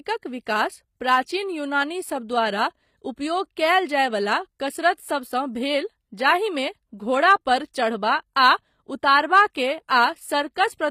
विकास प्राचीन यूनानीसब द्वारा उपयोग कयल जायवला कसरतसबसँ भेल जाहिमे घोड़ा पर चढ़बा आ उतारबा के आ सर्कस